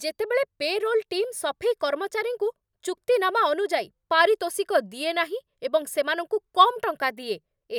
ଯେତେବେଳେ payroll team ସଫେଇ କର୍ମଚାରୀଙ୍କୁ ଚୁକ୍ତିନାମା ଅନୁଯାୟୀ ପାରିତୋଷିକ ଦିଏ ନାହିଁ ଏବଂ ସେମାନଙ୍କୁ କମ୍ ଟଙ୍କା ଦିଏ,